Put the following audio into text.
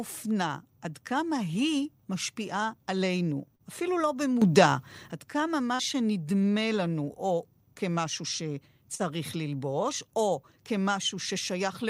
האופנה, עד כמה היא משפיעה עלינו, אפילו לא במודע, עד כמה מה שנדמה לנו, או כמשהו ש... צריך ללבוש, או כמשהו ששייך